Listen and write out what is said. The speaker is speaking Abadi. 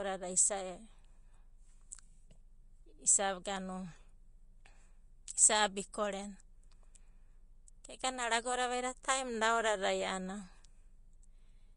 aodadai isa isa abi korena. Eganaro'a agoda vaida taemda aodadai a'ana